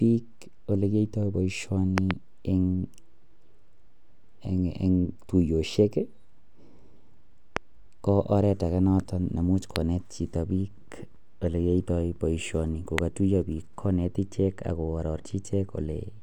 biik olekiyoito boisioni en tuyosyek ko oreet ake noton neimuch koneet chito biik olekiyoiton boisioni kogotuiyo biik koneet ichek ak koororchi ichek